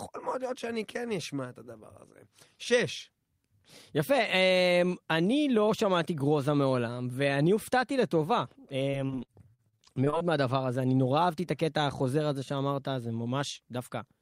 יכול מאוד להיות שאני כן אשמע את הדבר הזה. שש. יפה, אמ, אני לא שמעתי גרוזה מעולם, ואני הופתעתי לטובה. אמ, מאוד מהדבר הזה. אני נורא אהבתי את הקטע החוזר הזה שאמרת, זה ממש, דווקא,